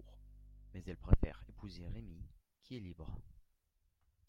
mais elle préfère épouser Rémy qui est libre.